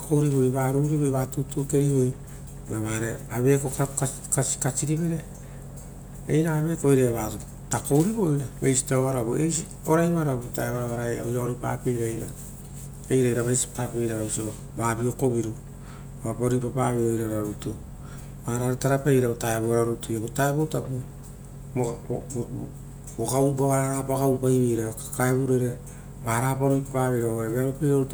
takourivoi ra va totokerivoi ra vare ave kasi kasirivere, eira aveva eriaia va takourivoi, oirai varo vuro ita evara oaraia oira ori papeira eira iria vaisipa peira oisi vaviokovoru oapa rii papa veira oirara rutu, oara re tarapai veira oirara rutu, oara kakaero tapo vo koviru ragapa gaupai veira kakavare varagapa riipapaveira. rei vira rutu